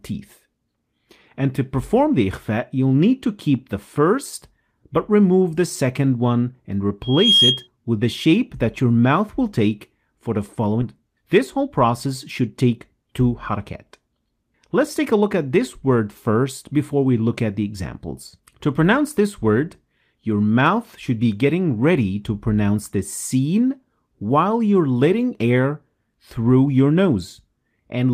teeth. And to perform the ikhfa, you'll need to keep the first but remove the second one and replace it with the shape that your mouth will take for the following This whole process should take to harakat. Let's take a look at this word first before we look at the examples. To pronounce this word, your mouth should be getting ready to pronounce the seen while you're letting air through your nose and